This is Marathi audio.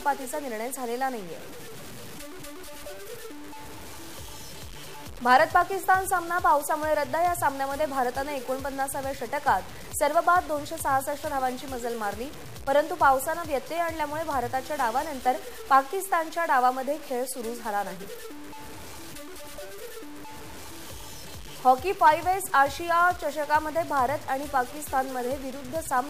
कपातीचा निर्णय झालेला नाहीये भारत पाकिस्तान सामना पावसामुळे रद्द या सामन्यामध्ये भारतानं एकोणपन्नासाव्या षटकात सर्व बाद दोनशे सहासष्ट धावांची मजल मारली परंतु पावसानं व्यत्यय आणल्यामुळे भारताच्या डावानंतर पाकिस्तानच्या डावामध्ये खेळ सुरू झाला नाही हॉकी फाईव्ह एस आशिया चषकामध्ये भारत आणि पाकिस्तानमध्ये विरुद्ध